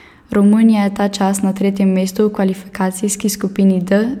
Romunija je ta čas na tretjem mestu v kvalifikacijski skupini D